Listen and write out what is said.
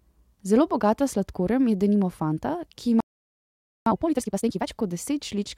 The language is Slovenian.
Zelo bogata s sladkorjem je denimo Fanta, ki ima v pollitrski plastenki več kot deset žličk